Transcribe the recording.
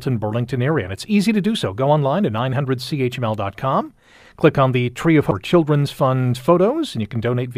Burlington area. And it's easy to do so. Go online to 900CHML.com Click on the Tree of or Children's Fund photos, and you can donate